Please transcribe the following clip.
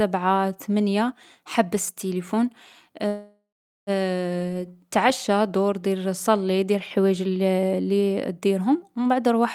السبعة، الثمنية، حبس التلفون تعشى، دور دير الـ صلي دير الجوايج لي لي ديرهم و مبعد رواح